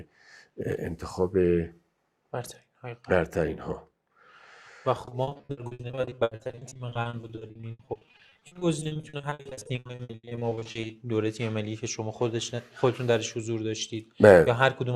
انتخاب برترین ها و خب ما در گزینه بعدی برترین تیم قرن رو داریم این خب این گزینه میتونه هر یک از تیم های ملی ما باشه دوره تیم ملی که شما خودش خودتون درش حضور داشتید بله. یا هر کدوم